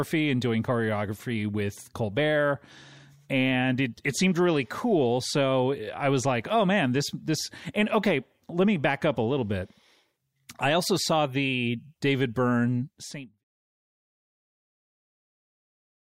and doing choreography with Colbert. And it, it seemed really cool. So I was like, oh man, this, this, and okay, let me back up a little bit. I also saw the David Byrne St. Vincent tour in 2012